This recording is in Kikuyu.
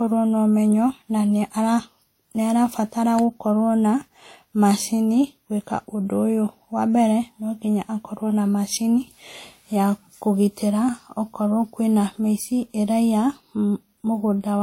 akorwo na ũmenyo, na nĩ arabatara gũkorwo na macini gwĩka ũndũ ũyũ . Wa mbere, no nginya akorwo na macini, ya kũgitĩra okorwo kũrĩ na mĩici ĩraiya mũgũnda